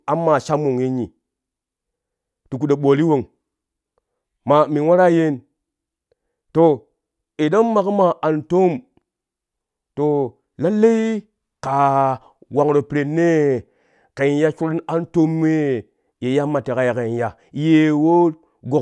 ammaa cham won yenni yi kudo ɓooli won ma min waraa yeen to idan maƙo maa an toom to lallai wangro pirennee ken ya shuran an toom yee ye yamma teƙa yaƙom ya yee we